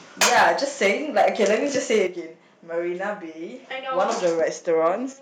ya just saying like okay let me just say again Marina-Bay one of the restaurants